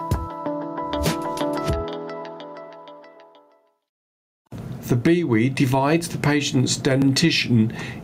The BEWE divides the patient's dentition